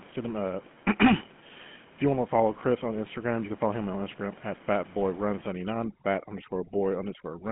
send him a. if you want to follow Chris on Instagram, you can follow him on Instagram at fatboyruns99, fat underscore boy underscore